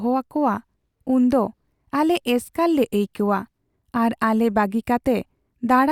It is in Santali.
ᱦᱚᱦᱚ ᱟᱠᱚᱣᱟ, ᱩᱱᱫᱚ ᱟᱞᱮ ᱮᱥᱠᱟᱨ ᱞᱮ ᱟᱹᱭᱠᱟᱹᱣᱟᱹ ᱟᱨ ᱟᱞᱮ ᱵᱟᱹᱜᱤ ᱠᱟᱛᱮ ᱫᱟᱬᱟᱱ